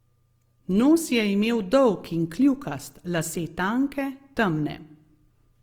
Nos je imel dolg in kljukast, lase tanke, temne.